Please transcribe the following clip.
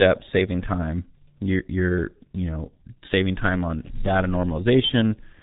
steps, saving time. You're, you're, you know, saving time on data normalization,